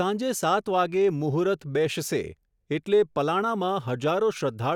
સાંજે સાત વાગે મુહુરત બેસશે, એટલે પલાણામાં હજારો શ્રઘ્ધાળુઓ